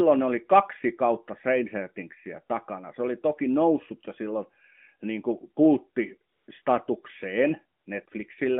silloin oli kaksi kautta Stranger Thingsia takana. Se oli toki noussut jo silloin – niin kuin kulttistatukseen Netflixillä.